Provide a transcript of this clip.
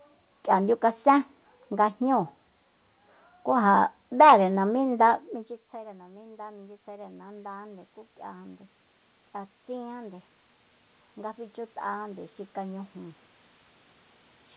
kía ndiukasen nga jñ'uu ku ja b'ére naminda michyitsjaire naminda michyitsjaere nandande ku k'iajande k'ia tsinjande nga fichut'ajande xi kañujúu